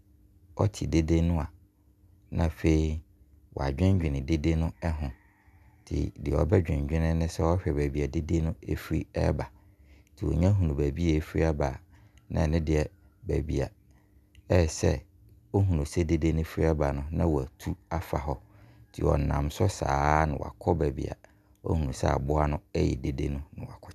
ɔte dede no a, na afei w'adwendwene dede no ho. Deɛ ɔbɛdwendwene ho ne sɛ, ɔhwɛ baabi a dede no firi ba. Nti ɔnya hunu baabi a ɛfiri ba a, na ɔno deɛ baabi ɛyɛ sɛ, ɔhunu sɛ dede firi baeɛ no na watu afa hɔ. Nti ɔnam so saa na wakɔ baabi a ɔhunu sɛ aboa no yɛɛ dede no, na wakɔ